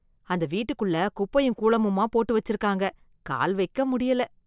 அந்த வீட்டுக்குள்ள குப்பையும் கூளமுமா போட்டு வச்சிருக்காங்க! கால் வைக்க முடியல.